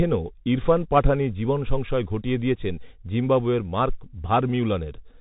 এহেন ইরফান পাঠানই জীবনসংশয় ঘটিয়ে দিয়েছেন জিম্বাবোয়ের মার্ক ভারমিউলনের